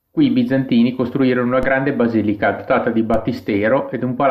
Qui i bizantini costruirono una grande basilica, dotata di battistero, ed un